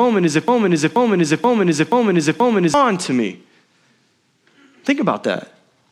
moment respond to me. Think about that.